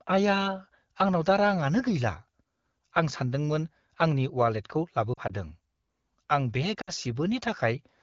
आया! आंनाव दा राङानो गैला, आं सानदोंमोन आं आंनि वालेटखौ लाबोफादों। आं बे गासिबोनि थाखाय